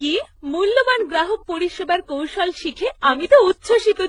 গিয়ে মূল্যবান গ্রাহক পরিষেবার কৌশল শিখে আমি তো উচ্ছ্বসিত